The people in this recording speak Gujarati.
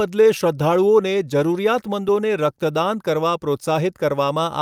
બદલે શ્રદ્ધાળુઓેને જરૂરિયાતમંદોને રક્તદાન કરવા પ્રોત્સાહિત કરવામાં